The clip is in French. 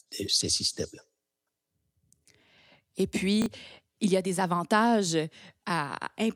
de ces systèmes Et puis, il y a des avantages à